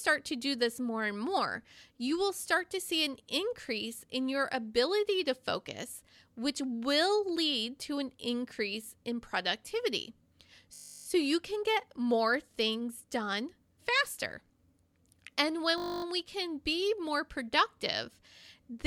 start to do this more and more, you will start to see an increase in your ability to focus, which will lead to an increase in productivity. So you can get more things done faster. And when we can be more productive,